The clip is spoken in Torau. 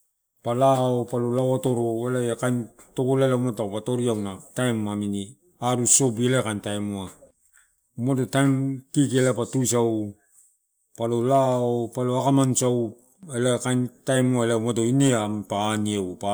palao, lao atoro ela kain tobola ela taimu atoria, are a taim amini ari sosobi ela kain mode taim kiki pa tusau palo lao, palo akamanuisau ela kain taimua, lao mata iniampa aniue